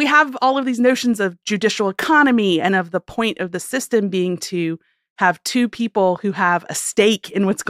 we have all of these notions of judicial economy and of the point of the system being to have two people who have a stake in what's